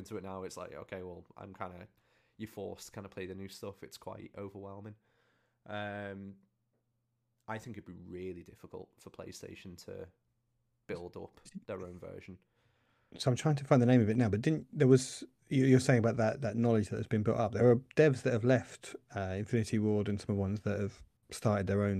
into it now, it's like, okay, well, I'm kind of, you're forced to kind of play the new stuff. It's quite overwhelming. Um, I think it'd be really difficult for PlayStation to build up their own version. So I'm trying to find the name of it now, but didn't there was you're saying about that that knowledge that has been built up. There are devs that have left uh, Infinity Ward and some of ones that have started their own.